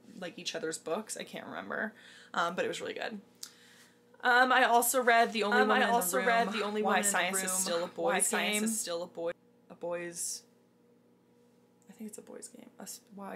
like each other's books. I can't remember, um, but it was really good. Um, I also read The Only Woman in the Room: Why Science is Still a Boys' Game. A boys. I think it's a boys' game. A, why